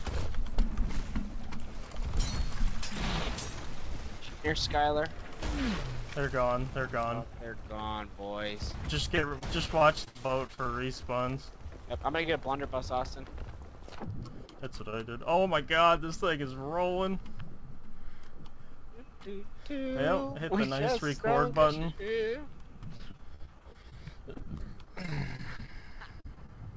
Here's Skylar. They're gone. They're gone. Oh, they're gone, boys. Just get. Just watch the boat for respawns. Yep, I'm gonna get a blunderbuss, Austin. That's what I did. Oh my god, this thing is rolling. Do, do, yep, hit the nice record button.